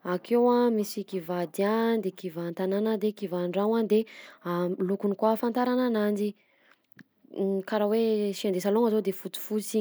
akeo a misy kivàdia de kivà an-tanàna de kivà an-dragno a; de lokony koa ahafantarana ananjy, karaha hoe chien de salon-gna zao de fotifosy